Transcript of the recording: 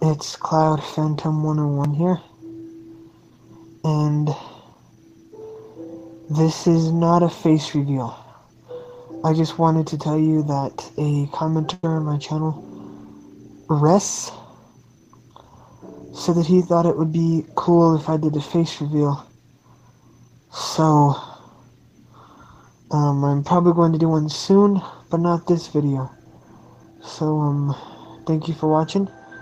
It's Cloud Phantom 101 here, and this is not a face reveal. I just wanted to tell you that a commenter on my channel, Res, said that he thought it would be cool if I did a face reveal. So, um, I'm probably going to do one soon, but not this video. So, um, thank you for watching.